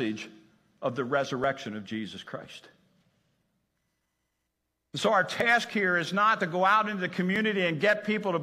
of the resurrection of Jesus Christ. And so our task here is not to go out into the community and get people to